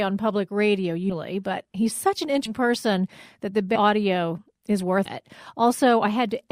on public radio usually, but he's such an interesting person that the bad audio is worth it. Also, I had to